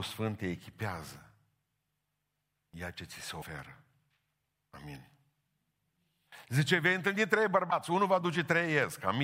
Sfânt te echipează. Ia ce ți se oferă. Amin. Zice, vei întâlni trei bărbați, unul va duce trei iezi, ca